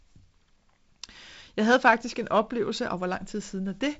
jeg havde faktisk en oplevelse, og hvor lang tid siden er det?